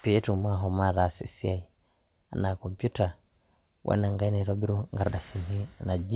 peetum ahom ataas esiai Ena computer wena-enkae naitobiru ikardasini naji